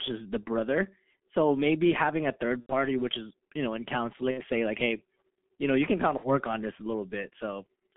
is the brother so maybe having a third party which is you know in counseling say like hey you know you can kind work on this a little bit so